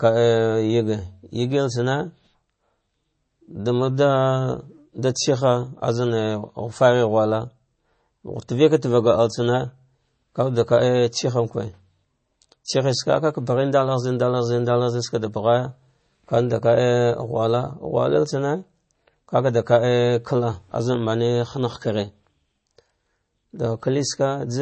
ka a yagi au gi adamada da tsiha ane fari slula tavika tava altsane kawuda keah tsiha nkwe, tsihe isaka ndala ghze ndalaghze skada paghaya kanda yea ghula ghuhh tsame kaka da ka a kalla azam mene hana hakare da kulitsa